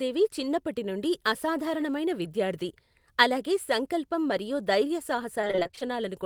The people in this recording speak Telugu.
చిన్నప్పటి నుండి అసాధారణమైన విద్యార్థి, అలాగే సంకల్పం మరియు ధైర్యసాహసాల లక్షణాలను